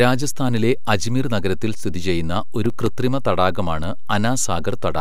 രാജസ്ഥാനിലെ അജ്മീർ നഗരത്തിൽ സ്ഥിതിചെയ്യുന്ന ഒരു കൃത്രിമ തടാകമാണ് അന സാഗർ തടാകം.